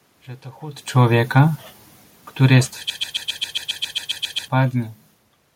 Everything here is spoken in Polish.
że to chód człowieka, który jest w upadnie."